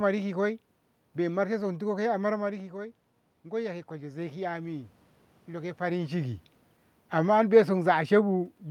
ki koi be'i marsheshe so sentiko ke a marmariki koi, gwaiyake akwalshe zai 'yami loke farin ciki amma so za'ashebu dik